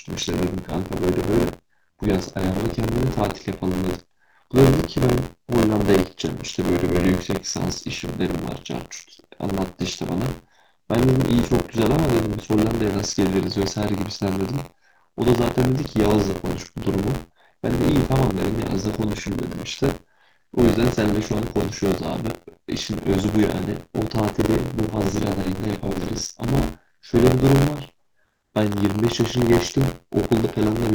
işte dedim kanka böyle böyle. Bu yaz ayarla kendini tatil yapalım dedim. Bu da dedi ki ben Hollanda'ya gideceğim işte böyle böyle yüksek lisans işimlerim var çart çut. anlattı işte bana. Ben dedim iyi çok güzel ama dedim biz Hollanda'ya nasıl geliriz vesaire gibisinden dedim. O da zaten dedi ki Yağız'la konuş bu durumu. Ben de iyi tamam dedim Yağız'la konuşayım dedim işte. O yüzden seninle şu an konuşuyoruz abi. İşin özü bu yani. O tatili bu Haziran ayında yapabiliriz. Ama şöyle bir durum var. Ben 25 yaşını geçtim. Okulda falan da